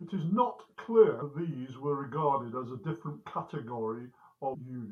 It is not clear these were regarded as a different category of unit.